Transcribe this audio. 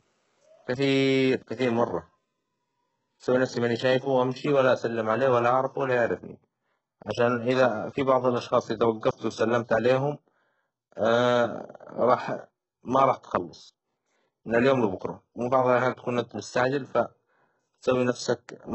كثير كثير مرة مسوي نفسي ماني شايفه وأمشي ولا أسلم عليه ولا أعرفه ولا يعرفني، عشان إذا في بعض الأشخاص إذا وجفت وسلمت عليهم راح ما راح تخلص من اليوم لبكرة، وفي بعظ الأحيان تكون إنت مستعجل سوي نفسك ما